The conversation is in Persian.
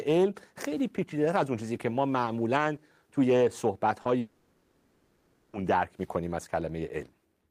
علم خیلی پیچیده از اون چیزی که ما معمولا توی صحبت های درک میکنیم از کلمه علم